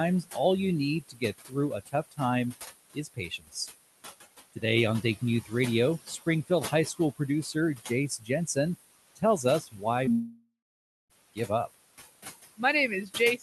all you need to get through a tough time is patience. Today on Dayton Youth Radio, Springfield High School producer Jace Jensen tells us why we give up. My name is Jace